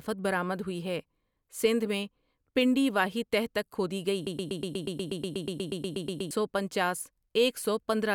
برآمد ہوئی ہے سندھ میں پنڈی واہی تہ تک کھودی گئی سو پنچاس ایک سو پندرہ